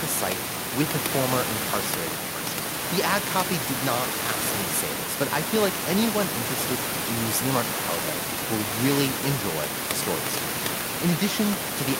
the site with a former incarcerated person. The ad copy did not ask me to say this, but I feel like anyone interested in Museum Archipelago will really enjoy stories here. In addition to the